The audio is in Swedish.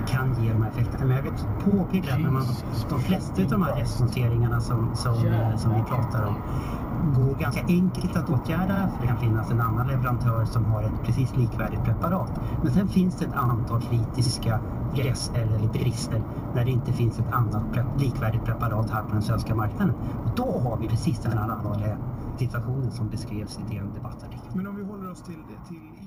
kan ge de här effekterna. Men jag vill påpeka att de flesta av de här restnoteringarna som, som, som vi pratar om, nog ganska enkelt att åtgärda för det kan finnas en annan leverantör som har ett precis likvärdigt preparat. Men sen finns det ett antal kritiska rester eller brister när det inte finns ett annat likvärdigt preparat här på den svenska marknaden. Och då har vi precis den här allvarliga situationen som beskrevs i den debattartikeln. Men om vi håller oss till, till